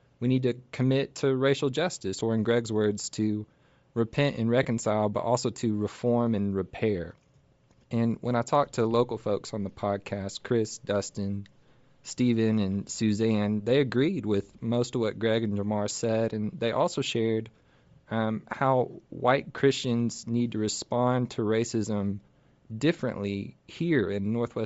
we need to commit to racial justice, or in Greg's words, to repent and reconcile, but also to reform and repair. And when I talk to local folks on the podcast, Chris, Dustin, Stephen and Suzanne, they agreed with most of what Greg and Jemar said, and they also shared um, how white Christians need to respond to racism differently here in Northwest